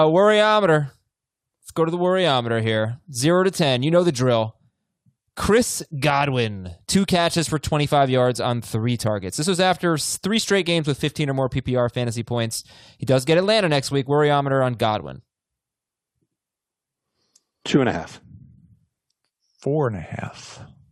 worryometer. Let's go to the worryometer here. Zero to 10. You know the drill. Chris Godwin, two catches for 25 yards on three targets. This was after three straight games with 15 or more PPR fantasy points. He does get Atlanta next week. Worryometer on Godwin. Two and a half. Four and a half.